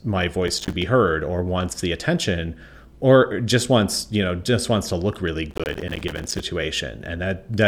my voice to be heard or wants the attention or just wants, you know, just wants to look really good in a given situation. And that